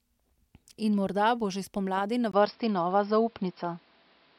In morda bo že spomladi na vrsti nova zaupnica.